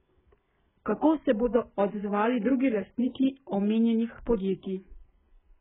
Kako se bodo odzvali drugi lastniki omenjenih podjetij?